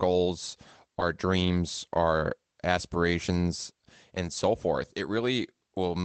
goals, our dreams, our aspirations, and so forth, it really will